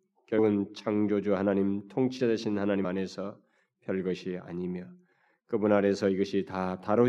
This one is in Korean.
결국은 창조주 하나님 통치자 되신 하나님 안에서 별것이 아니며 그분 아래서 이것이 다 다뤄질